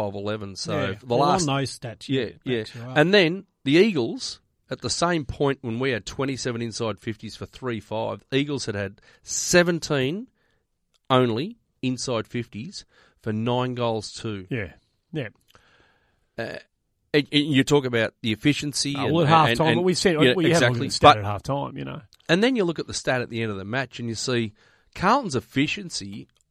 11. So yeah. the well, last. no know stats. Yeah, yeah. And then the Eagles at the same point when we had 27 inside 50s for 3 5, Eagles had had 17 only inside 50s for nine goals, too. Yeah. Yeah. Uh, and, and you talk about the efficiency. Oh, well, at half time, we said you know, we exactly. have stat but, at half time, you know. And then you look at the stat at the end of the match and you see Carlton's efficiency